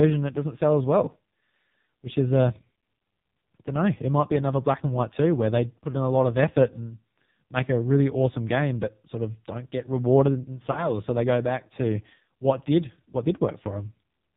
version, it doesn't sell as well, which is a uh, don't know. It might be another black and white too, where they put in a lot of effort and make a really awesome game, but sort of don't get rewarded in sales. So they go back to what did what did work for them.